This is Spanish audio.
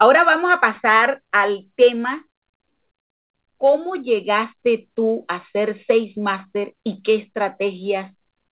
ahora vamos a pasar al tema. ¿Cómo llegaste tú a ser seis máster y qué estrategias